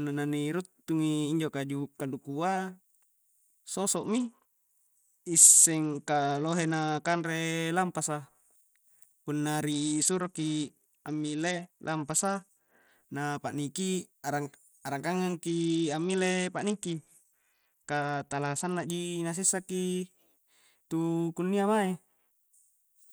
na ri ruttung injo kaju kalukua sosokmi isseng ka lohe na kanre lampasa, punna ri suroki ammile lampasa na pakniki arang-arakangngang ki ammile pakniki ka tala sanna jaki na sessa tu kunnia mae